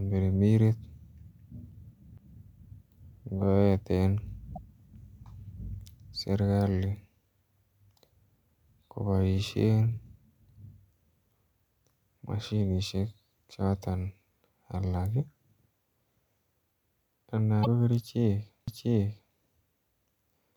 komirmiret ngoeten serkali koboisien mashinisiek choton alak anan ko kerichek